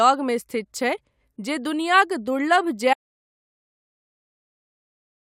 लगमे स्थित छै, जे दुनियाक दुर्लभ जैव